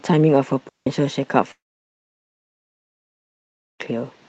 timing of a potential shakeup for unclear